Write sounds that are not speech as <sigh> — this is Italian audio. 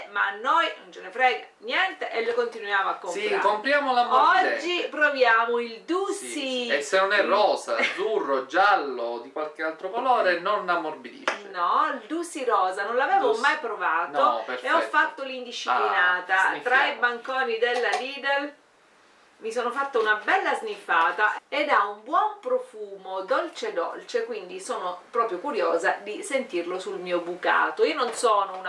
ma a noi non ce ne frega niente e lo continuiamo andiamo a comprare. Sì, compriamo la Monte. Oggi proviamo il Dussi. Sì, e se non è rosa, azzurro, <laughs> giallo o di qualche altro colore non ammorbidisce. No, il Dussi rosa non l'avevo mai provato no, e ho fatto l'indisciplinata. Ah, Tra i banconi della Lidl mi sono fatta una bella sniffata ed ha un buon profumo dolce dolce quindi sono proprio curiosa di sentirlo sul mio bucato io non sono una